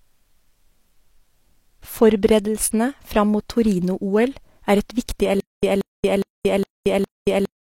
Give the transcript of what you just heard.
Forberedelsene fram mot Torino-OL er et viktig